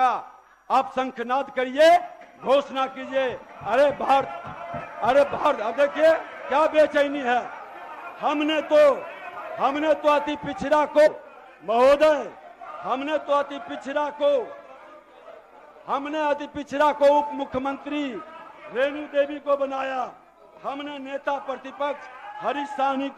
का आप शंखनाद करिए घोषणा कीजिए अरे भारत अरे भारत अब देखिए क्या बेचैनी है हमने तो हमने तो अति पिछड़ा को महोदय हमने तो अति पिछड़ा को हमने अति पिछड़ा को उप मुख्यमंत्री रेणु देवी को बनाया हमने नेता प्रतिपक्ष हरीश साहनी